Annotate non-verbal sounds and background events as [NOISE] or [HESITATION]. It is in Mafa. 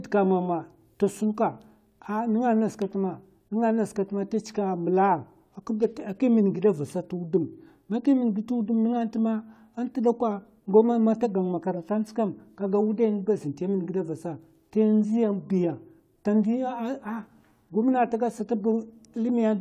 dka mama. ta sun ka ah nènga nas kat ma nènga nas kat ata chika mbla, aka min gida vasa twudum, man ka mina gid twudum, nènga ntma ant dakwa, n'gawmè manta gan makaran tskam, kaga wudai ngaba azn ta min gida vasa, ta ndiya biya [HESITATION] gumna ta gad sata bn, ilimi